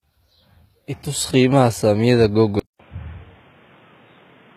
i tus qiimaha saamiyada google